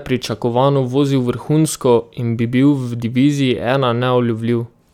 pričakovano vozil vrhunsko in bi bil v diviziji I neulovljiv.